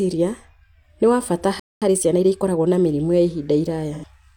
meciria nĩ wa bata harĩ ciana iria ikoragwo na mĩrimũ ya ihinda iraya